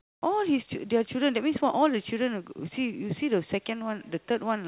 all his ch~ their children that means what all the children will go you see you see the second the third one